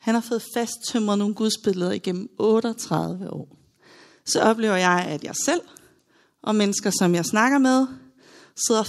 Han har fået fasttømret nogle gudsbilleder igennem 38 år. Så oplever jeg, at jeg selv og mennesker, som jeg snakker med, sidder